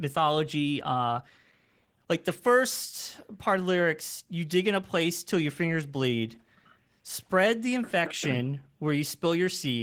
mythology. Uh, like the first part of the lyrics, you dig in a place till your fingers bleed. Spread the infection where you spill your seed.